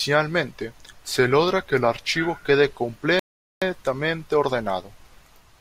secuencialmente, se logra que el archivo quede completamente ordenado.